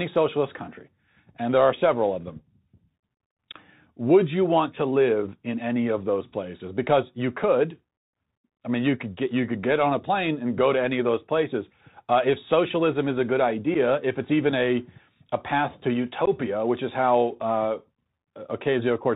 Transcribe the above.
socialist country, and there are several of them. Would you want to live in any of those places? Because you could. I mean, you could get you could get on a plane and go to any of those places. Uh, if socialism is a good idea, if it's even a a path to utopia, which is how uh, Ocasio